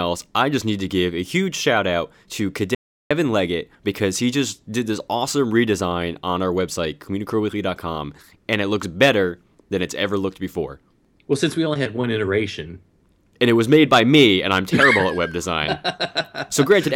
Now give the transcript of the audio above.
else, I just need to give a huge shout out to cadet Kevin Leggett because he just did this awesome redesign on our website, communicoreweekly.com, and it looks better than it's ever looked before. Well, since we only had one iteration, and it was made by me, and I'm terrible at web design. So, granted,